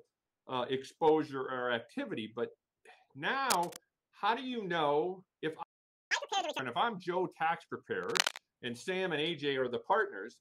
uh, exposure or activity. But now, how do you know if I prepare the return? If I'm Joe tax preparer and Sam and AJ are the partners,